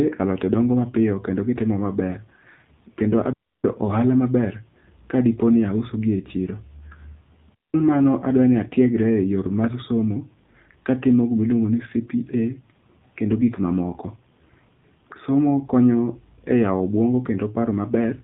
alote dongo mapiyo kendo gitimo maber. Kendo yudo ohala maber ka dipo ni auso gi e chiro. Bang' mano adwa ni atiegre e yor mar somo katimo gimoro miluongo ni CPA kendo gik mamoko. Somo konyo e yaw obwongo kendo paro maber.